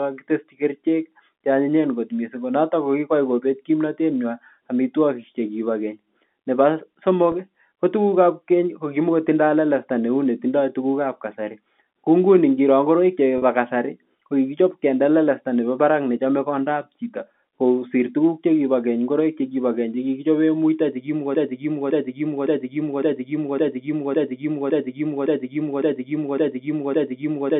kakiteschi kerichek che anyinyen kot missing. Ko notok ko kikwai kobet kimantet nywaa amitwogik che kibo keny. Nebo somok, ko tugukab keny ko kimukotindoi lelesta neu netindoi tugukab kasari. Kou nguni ngiro ngoroik chebo kasari, ko kikichop kende lelesta nebo barak nechome kondab chito kosir tuguk che kibo keny, ngoroik che kibo keny che kikichope muito che kimukotindoi